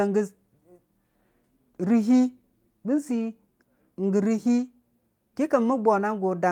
ga ra rə hii, bən sii gə rə hii, kə kən məg bonan gʊ